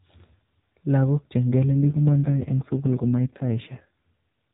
Lagok che ngelelik komondoo en sugul komait saishek